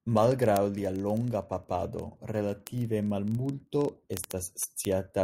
Malgraŭ lia longa papado relative malmulto estas sciata